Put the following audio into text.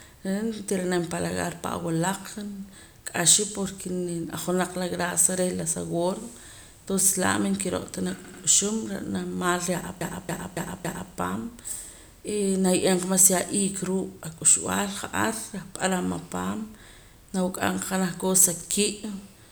ntiri'nam empalagar paa awalaq k'axa porque ojonaq la grasa reh la sa gordo tonces laa man kiro' ta nak'uxum ra'nam maal reh apaam eh naye'eem qa demaciado iik ruu' ak'uxb'aal ja'ar rah p'aram apaam nawuk'am qa ja'ar janaj cosa ki'